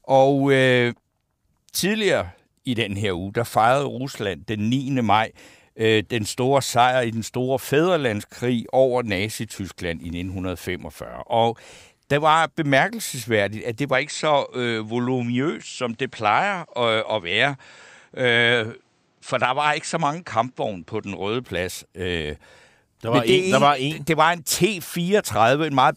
og øh, tidligere i den her uge, der fejrede Rusland den 9. maj øh, den store sejr i den store fæderlandskrig over Nazi-Tyskland i 1945. Og det var bemærkelsesværdigt, at det var ikke så øh, volumøst, som det plejer øh, at være. Øh, for der var ikke så mange kampvogne på den røde plads. Øh, der var, det en, der var en. Det var en T34, en meget